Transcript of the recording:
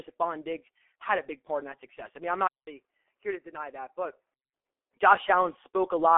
of Stefon Diggs had a big part in that success. I mean, I'm not really here to deny that, but Josh Allen spoke a lot